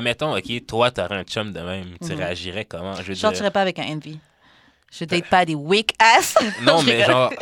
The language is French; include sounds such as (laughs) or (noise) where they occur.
admettons, OK, toi, t'aurais un chum de même. Tu mhm. réagirais comment Je sortirais pas avec un envy. Je ben date pas des weak ass. (laughs) non, mais genre,